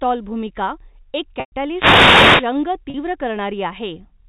भूमिका एक कॅटॅलिस्ट आणि रंग तीव्र करणारी आहे.